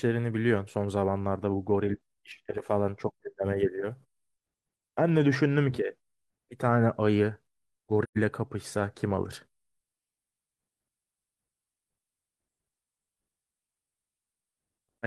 işlerini biliyorsun. Son zamanlarda bu goril işleri falan çok gündeme geliyor. Ben de düşündüm ki bir tane ayı gorille kapışsa kim alır?